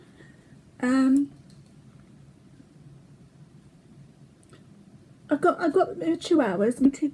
Um, I've got I've got two hours, and two